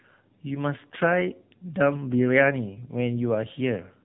you must try Dum Briyani when you are here